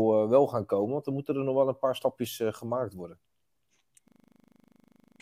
eh, wel gaan komen. Want dan moeten er nog wel een paar stapjes eh, gemaakt worden.